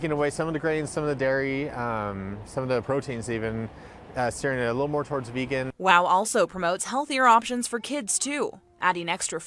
away some of the grains, some of the dairy, um, some of the proteins even, uh, steering it a little more towards vegan. WOW also promotes healthier options for kids too, adding extra